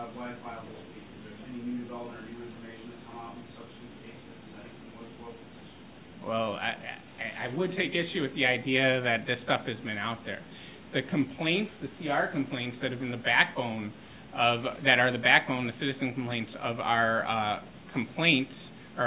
uh, why well, I, I, I would take issue with the idea that this stuff has been out there. The complaints, the CR complaints that have been the backbone of, that are the backbone, the citizen complaints of our uh, complaints or